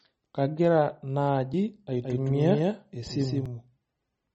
Kagira naaji aitumia esimu.